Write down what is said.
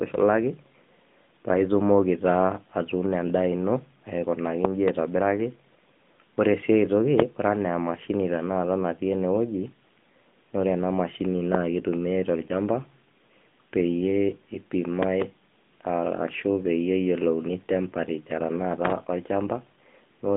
nintushulaki, paa itumoki taa atuuno endaa ino eikunaki inji aitobiraki, ore sii enkai toki, ore anaa emashini tenakata natii ene wueji naa ore ena mashinini naa keitumiai tolchamba peyie eipimai ashu peyie eyolouni temperature tanaakata olchamba,